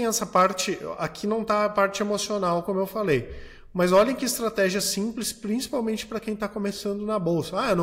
essa parte, aqui não está a parte emocional, como eu falei. Mas olhem que estratégia simples, principalmente para quem está começando na bolsa. Ah, eu não